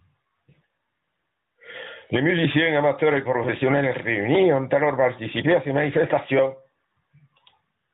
Les musiciens amateurs et professionnels réunis ont alors participé à ces manifestations.